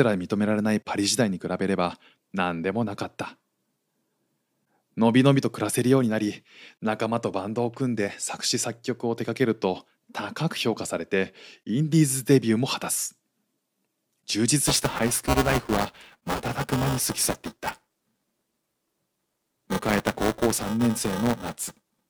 ら認められないパリ時代に比べれば何でもなかったのびのびと暮らせるようになり仲間とバンドを組んで作詞作曲を手掛けると高く評価されてインディーズデビューも果たす充実したハイスクールライフは瞬く間に過ぎ去っていった迎えた高校3年生の夏